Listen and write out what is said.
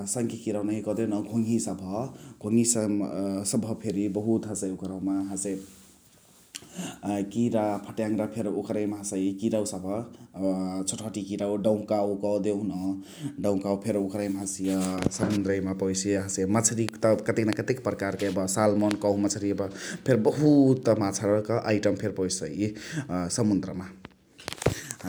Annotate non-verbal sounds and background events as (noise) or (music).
सङ्खे किरवा नहिया कदेउन घोङही सबह । घोङही (unintelligible) सबह फेरी बहुत हसइ ओकरमा । हसे किरा फट्याङ्रा फेरी ओकरहिमा हसइ किरवा सबह । अ छोटह्टी किरवा डौकावा कदेउन डौकावा फेरी ओकरहिमा हसिय (noise) समुन्द्रेमा पवेसिय हसे । हसे माछारिक त (noise) कतेन कते प्रकार एब (noise) सालमोन माछारिया फेरी बहुत माछरक आइटम फेरी पवेसइ अ समुन्द्रमा । (noise)